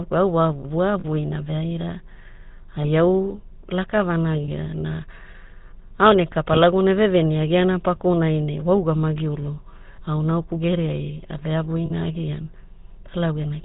au voavuina veaira. ai au laka vanagira na aoneka Palaguna eveveniagiana pakunai ne vougamagi au nauku geriai aveavuina agiana. Palagu gena